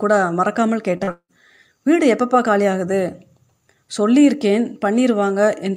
கூட மறக்காமல் கேட்டான் வீடு எப்பப்பா காலியாகுது சொல்லியிருக்கேன் பண்ணிடுவாங்க